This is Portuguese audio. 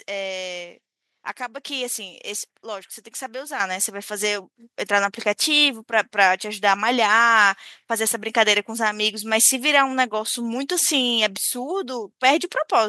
é, acaba que, assim, esse, lógico, você tem que saber usar, né? Você vai fazer, entrar no aplicativo pra pra te ajudar a malhar, fazer essa brincadeira com os amigos, mas se virar um negócio muito, assim, absurdo, perde o propósito.